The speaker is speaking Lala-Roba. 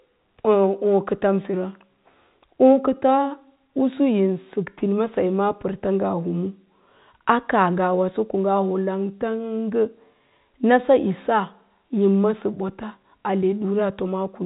ó-óókə tamra ookəta usu yin sək tinimsa pərtərs ngaa numu, a kaa waso ko ngaa ho langtanggə, nasa'isa yi masə bota, ale du'ura a fomad